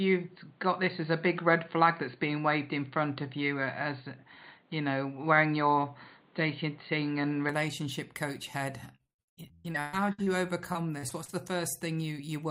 you've got this as a big red flag that's being waved in front of you, uh, as you know, wearing your dating and relationship coach head, you know, how do you overcome this? What's the first thing you you